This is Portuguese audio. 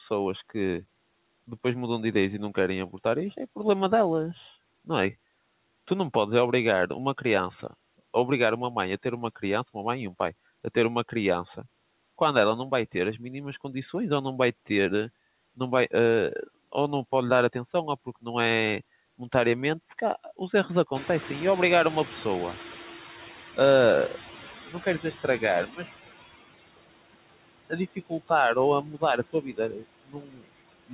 pessoas que depois mudam de ideias e não querem abortar, isso é problema delas, não é? Tu não podes é obrigar uma criança, obrigar uma mãe a ter uma criança, uma mãe e um pai, a ter uma criança, quando ela não vai ter as mínimas condições, ou não vai ter, não vai, eh, ou não pode dar atenção, ou porque não é monetariamente, porque há- os erros acontecem. E obrigar uma pessoa, a não quero dizer estragar, mas a dificultar ou a mudar a sua vida num, num, em